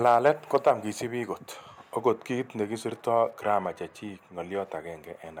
Ngalalet kotam kisipi kot. Ogot kit ne kisito gramar checik ngoliot aenge en